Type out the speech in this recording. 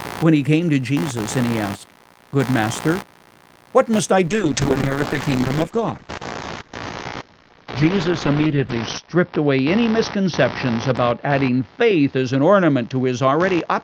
when he came to Jesus and he asked, Good Master, what must I do to inherit the kingdom of God? Jesus immediately stripped away any misconceptions about adding faith as an ornament to his already